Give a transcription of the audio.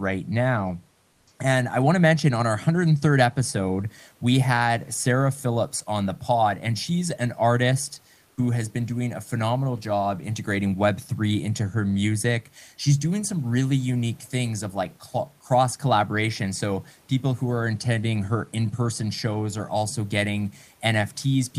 right now. And I want to mention on our 103rd episode, we had Sarah Phillips on the pod, and she's an artist who has been doing a phenomenal job integrating Web3 into her music. She's doing some really unique things of like cl- cross collaboration. So, people who are attending her in person shows are also getting NFTs.